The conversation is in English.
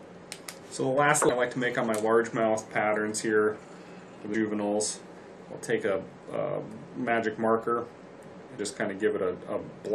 So the last little I like to make on my largemouth patterns here for the juveniles, I'll take a, a magic marker just kind of give it a, a